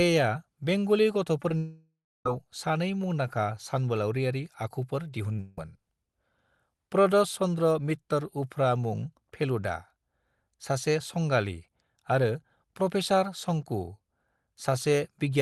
रेया बेंगली गथ'फोरनि सानै मुंदांखा सानबोलावरियारि आखुफोर दिहुनदोंमोन - प्रदोष चंद्र मित्तर उफ्रा मुं ​​फेलुदा, सासे संगालि, आरो प्रोफेसर शोंकू, सासे